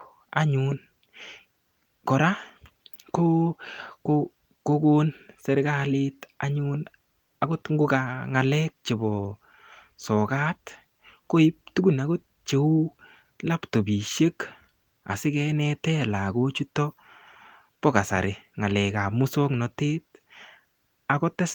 anyun kora ko kokokon serikalit anyun akot ngoka ng'alek chebo sokat koiptukun akot cheu laptopishek asikenete lakochuto po kasari ng'alek ap musongnotet akotestai